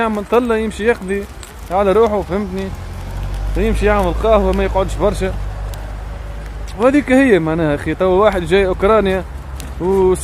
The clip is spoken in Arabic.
يعمل طله يمشي يقضي على روحه فهمتني يمشي يعمل قهوه ما يقعدش برشا وهذيك هي معناها اخي توا واحد جاي اوكرانيا